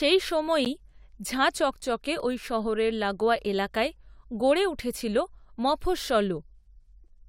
সেই সময়েই ঝাঁ চকচকে ওই শহরের লাগোয়া এলাকায় গড়ে উঠেছিল মফস্‌সলও